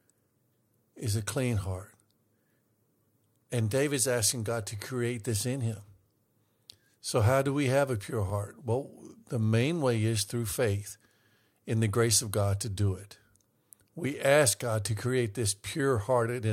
is a clean heart. And David's asking God to create this in him. So, how do we have a pure heart? Well, the main way is through faith in the grace of God to do it. We ask God to create this pure heart in